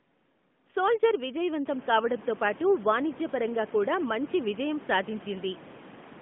Soldier విజయవంతం కావడంతో పాటు వాణిజ్యపరంగా కూడా మంచి విజయం సాధించింది.